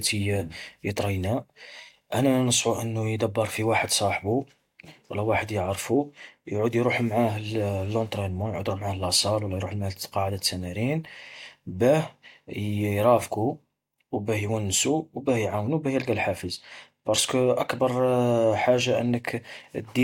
شاتي ي-يطرينا. أنا نصحو أنو يدبر في واحد صاحبه، ولا واحد يعرفو يعود يروح معاه اللونطرينمون يعود يروح معاه للاصال، ولا يروح معاه لقاعة التمارين، باه ي-يرافقو وباه يونسو وباه يعاونو وباه يلقا الحافز. برسكو أكبر حاجة أنك